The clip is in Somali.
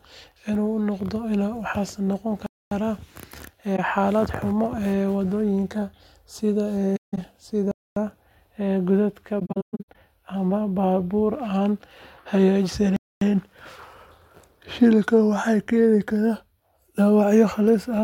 u noqon kara xaalad xumo waddooyinka sida godadka badan ama baabuur aan hagaagsaneyn. Shilalka waxay keeni karaan dhaawacyo halis ah,